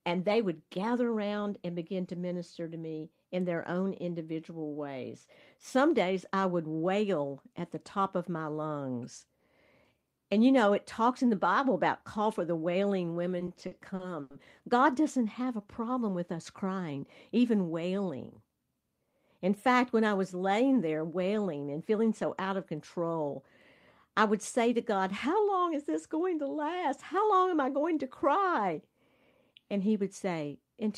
and they would gather around and begin to minister to me in their own individual ways. Some days I would wail at the top of my lungs. And you know, it talks in the Bible about call for the wailing women to come. God doesn't have a problem with us crying, even wailing. In fact, when I was laying there wailing and feeling so out of control, I would say to God, How long is this going to last? How long am I going to cry? and he would say, Until